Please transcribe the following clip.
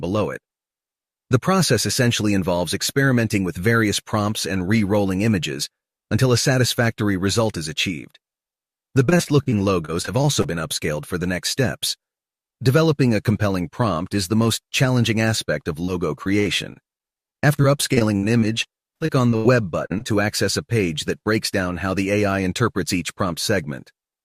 below it. The process essentially involves experimenting with various prompts and re-rolling images until a satisfactory result is achieved. The best-looking logos have also been upscaled for the next steps. Developing a compelling prompt is the most challenging aspect of logo creation. After upscaling an image, click on the Web button to access a page that breaks down how the AI interprets each prompt segment.